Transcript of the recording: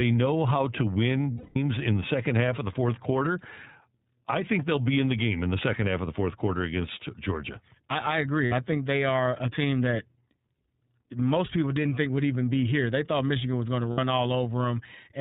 know how to win games in the second half of the fourth quarter. I think they'll be in the game in the second half of the fourth quarter against Georgia. I, I agree. I think they are a team that most people didn't think would even be here. They thought Michigan was going to run all over them